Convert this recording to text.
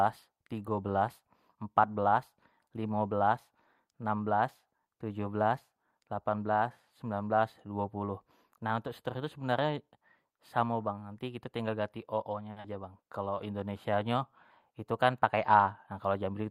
belas, tigo belas, empat belas, limo belas, enam belas, tujuh belas, delapan belas, sembilan belas, duo puluh, nah untuk seterusnyo tu sebenarnyo samo bang, nant kito tinggal ganti o o nyo ajo bang, kalo indonesia nyo itu kan pake a, nah kalo jambi